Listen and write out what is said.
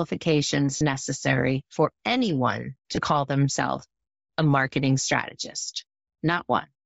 qualifications necessary for anyone to call themselves a marketing strategist. Not one.